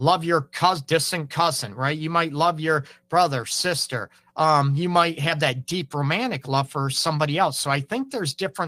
love your cousin, distant cousin, right? You might love your brother, sister. Um, you might have that deep romantic love for somebody else. So I think there's different